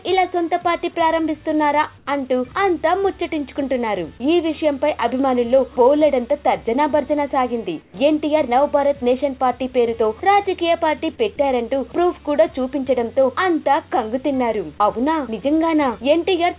ఇలా సొంత పార్టీ ప్రారంభిస్తున్నారా అంటూ అంతా ముచ్చటించుకుంటున్నారు ఈ విషయంపై అభిమానుల్లో బోలెడంత తర్జనా భర్జన సాగింది ఎన్టీఆర్ ఆర్ నవ్ భారత్ నేషన్ పార్టీ పేరుతో రాజకీయ పార్టీ పెట్టారంటూ ప్రూఫ్ కూడా చూపించడంతో అంతా తిన్నారు అవునా నిజంగానా ఎన్టీఆర్